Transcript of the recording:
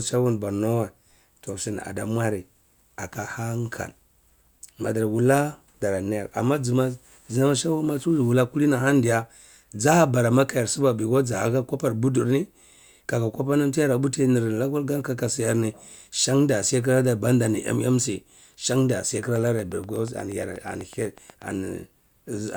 shehu borno wen toh sini ada mwarri aka hankal madar wula dara nayar amma jinam shehu ma tsu ji wula kulini ahani diya, zabara ma kayar sibaweh because zahapir kwopar budur ni kaka kwapa nam tiyara puti nir local government kaka nirshi miryarri. Shan nda siakhir ana dar banda nir mmc shan nda siakhir anadar because coni ani yir head